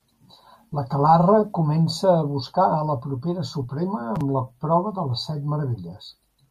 L’aquelarre comença a buscar a la propera Suprema amb la prova de les Set Meravelles.